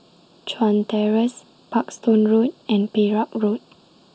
Chuan Terrace Parkstone Road and Perak Road